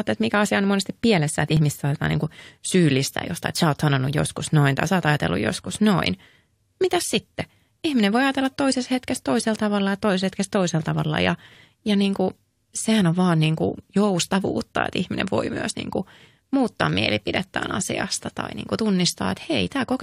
ajattelen, että mikä asia on monesti pielessä, että ihmiset saatetaan niin syyllistää jostain, että sä oot sanonut joskus noin tai sä oot ajatellut joskus noin. Mitä sitten? Ihminen voi ajatella toisessa hetkessä toisella tavalla ja toisessa hetkessä toisella tavalla ja, ja niin kuin, sehän on vaan niin kuin joustavuutta, että ihminen voi myös niin kuin muuttaa mielipidettään asiasta tai niin kuin tunnistaa, että hei, tämä